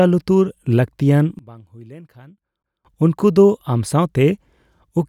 ᱮᱠᱟᱞᱩᱛᱟᱹᱨ ᱞᱟᱹᱜᱛᱤᱭᱟᱱ ᱵᱟᱝ ᱦᱩᱭ ᱞᱮᱱ ᱠᱷᱟᱱ ᱩᱱᱠᱩ ᱫᱚ ᱟᱢ ᱥᱟᱣᱛᱮ